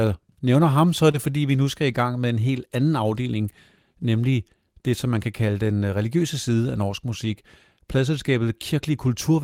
jeg nævner ham, så er det fordi, vi nu skal i gang med en helt anden afdeling, nemlig det, som man kan kalde den øh, religiøse side af norsk musik. Pladselskabet Kirkelig